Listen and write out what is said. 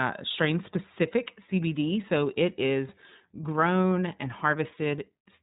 uh, strain specific CBD, so it is grown and harvested